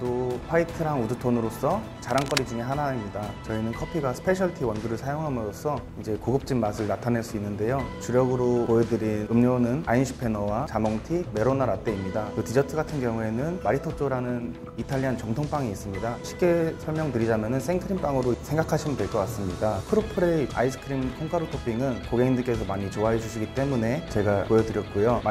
자체도 화이트랑 우드톤으로서 자랑거리 중에 하나입니다. 저희는 커피가 스페셜티 원두를 사용함으로써 이제 고급진 맛을 나타낼 수 있는데요. 주력으로 보여드린 음료는 아인슈페너와 자몽티, 메로나 라떼입니다. 그 디저트 같은 경우에는 마리토조라는 이탈리안 정통빵이 있습니다. 쉽게 설명드리자면 생크림빵으로 생각하시면 될 것 같습니다. 크로플의 아이스크림 콩가루 토핑은 고객님들께서 많이 좋아해 주시기 때문에 제가 보여드렸고요.